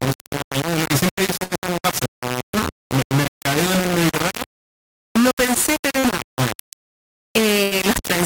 ¿Cómo se dice en español, es lo que siempre dice Tom Basel, pues el ah. mercadeo en el Mediterráneo. Lo pensé, pero no. Ah, ya. Eh, los